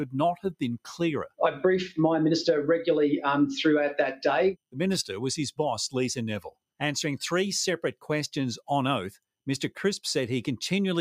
could not have been clearer. I briefed my minister regularly um, throughout that day. The minister was his boss, Lisa Neville, answering three separate questions on oath Mr. Crisp said he continually